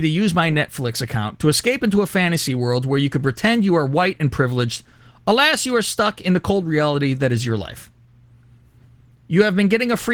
to use my Netflix account to escape into a fantasy world where you could pretend you are white and privileged. Alas, you are stuck in the cold reality that is your life. You have been getting a free